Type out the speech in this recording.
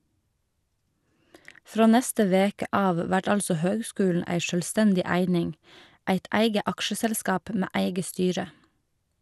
Frå neste veke av vert altså høgskulen ei sjølvstendig eining, eit eige aksjeselskap med eige styre.